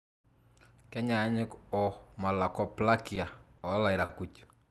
Kenyanyuk wo malakoplakia oloirakuj.